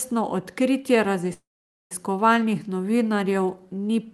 odkritje raziskovalnih novinarjev ni